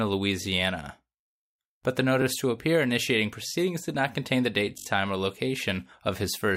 Louisiana. But the notice to appear initiating proceedings did not contain the date, time, or location of his first